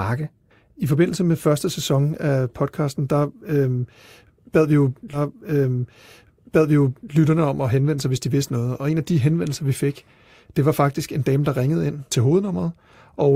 Sparke. I forbindelse med første sæson af podcasten, der øh, bad vi jo lytterne om at henvende sig, hvis de vidste noget. Og en af de henvendelser, vi fik, det var faktisk en dame, der ringede ind til hovednummeret og